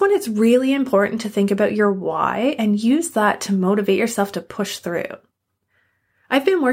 when it's really important to think about your why and use that to motivate yourself to push through. I've been